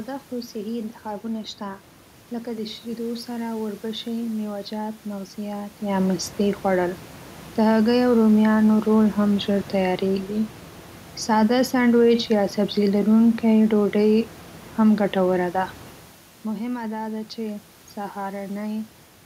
ساده خو صحي انتخابونه شته. لکه د شیدو سره وربشې، مېوه‌جات، مغزیات یا مستې خوړل. د هګۍ او رومیانو رول هم ژر تیارېږي. ساده سینډویچ یا سبزي لرونکی ډوډۍ هم ګټوره ده. مهمه دا ده چې سهارنۍ